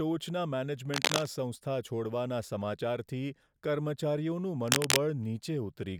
ટોચના મેનેજમેન્ટના સંસ્થા છોડવાના સમાચારથી કર્મચારીઓનું મનોબળ નીચે ઉતરી